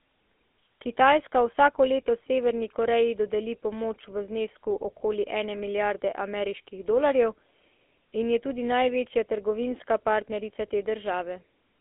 Kitajska vsako leto Severni Koreji dodeli pomoč v znesku okoli ene milijarde ameriških dolarjev in je tudi največja trgovinska partnerica te države.